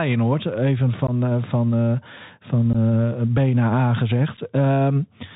Feyenoord. Even van, van, van B naar A gezegd. Ehm,